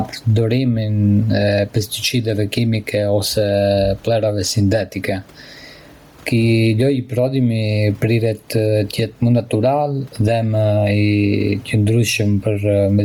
përdorimin e pesticideve kimike ose plehrave sintetike. Ky lloj prodhimi priret të jetë më natyral dhe më i qëndrueshëm për